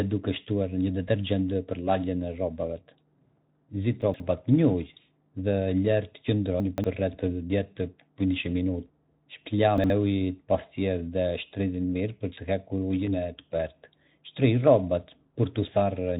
duke shtuar një detergjent për larjen e rrobave. Zhyt rrobat në ujë dhe lëre të qëndrojnë për rreth 10-15 minuta. Pastaj, fërko me kujdes zonat e ndotura, shpëla me ujë të pastër dhe shtrydhi mirë për të hequr ujin e tepërt. Shtrij rrobat për t'u tharë